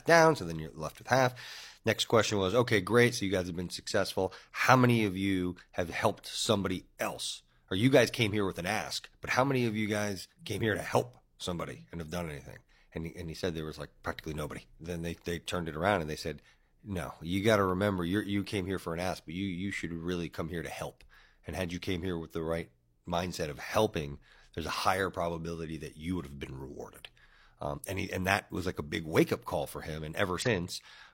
down, so then you're left with half next question was okay, great. So you guys have been successful. How many of you have helped somebody else? Or you guys came here with an ask, but how many of you guys came here to help somebody and have done anything? And he, and he said there was like practically nobody. Then they, they turned it around and they said, no, you got to remember you you came here for an ask, but you you should really come here to help. And had you came here with the right mindset of helping, there's a higher probability that you would have been rewarded. Um, and he, and that was like a big wake up call for him. And ever since,